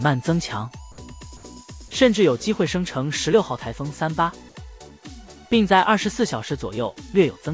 慢增强，甚至有机会生成十六号台风三八，并在二十四小时左右略有增